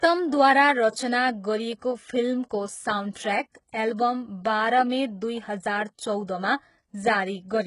प्रीतमद्वारा रचना गरिएको फिल्मको साउन्डट्र्याक एल्बम, बारह मे दुई हजार चौधमा जारी